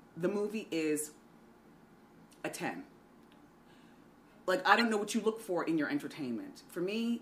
the movie is a 10. Like, I don't know what you look for in your entertainment. For me,